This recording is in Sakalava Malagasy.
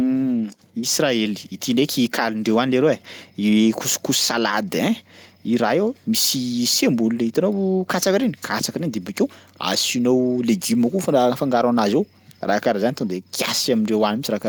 Hum Israely ity ndraiky kalindreo any leroa ai, i couscous salady ein, io raha io misy semoule hitanao katsaka reny? Katsaka reny de bakeo asianao legioma koa afana- afangaro anazy ao, raha karaha zany to de kiasy amindreo any mihitsy raha